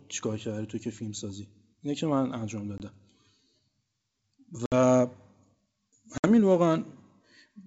چیکار کردی تو که فیلم سازی اینه که من انجام دادم و همین واقعا